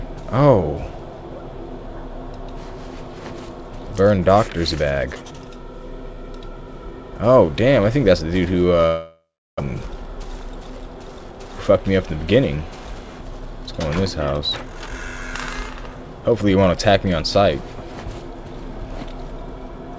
Oh. Burn doctor's bag. Oh, damn, I think that's the dude who, uh, fucking... fucked me up in the beginning. Let's go in this house. Hopefully he won't attack me on sight.